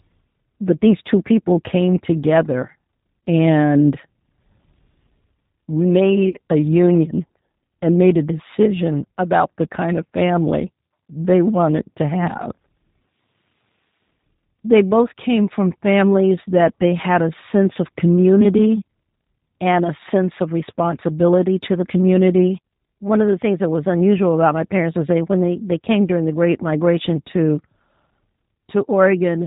But these two people came together and made a union and made a decision about the kind of family they wanted to have. They both came from families that they had a sense of community and a sense of responsibility to the community one of the things that was unusual about my parents was they when they, they came during the Great Migration to to Oregon,